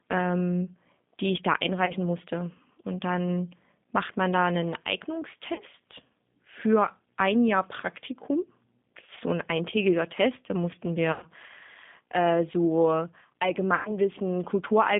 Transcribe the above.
ähm, die ich da einreichen musste. Und dann macht man da einen Eignungstest für ein Jahr Praktikum. Das ist so ein eintägiger Test. Da mussten wir äh, so Allgemeinwissen,